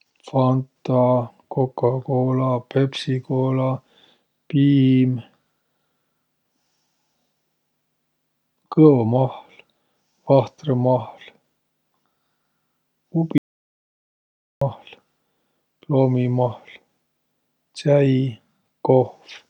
Fanta, kokakoola, pepsikoola, piim, kõomahl, vahtrõmahl, ubinamahl, ploomimahl, tsäi, kohv,